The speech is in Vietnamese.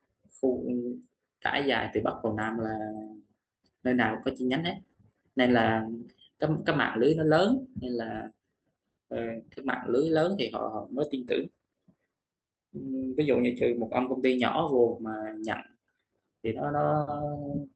khu trải dài từ Bắc vào Nam là nơi nào cũng có chi nhánh hết. Nên là cái, cái mạng lưới nó lớn nên là ờ, cái mạng lưới lớn thì họ, họ mới tin tưởng. Ừm, Ví dụ như trừ một ông công ty nhỏ vô mà nhận thì nó nó